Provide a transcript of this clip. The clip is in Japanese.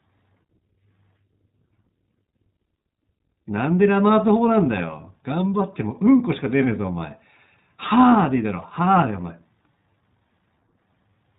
なんでラマーズ法なんだよ。頑張ってもうんこしか出ねえぞ、お前。はぁでいいだろ。はぁで、お前。